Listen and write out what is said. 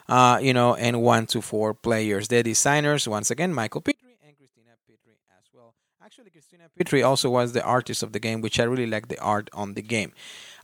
uh, you know, and one to four players. The designers, once again, Michael Petrie Petrie also was the artist of the game, which I really like the art on the game.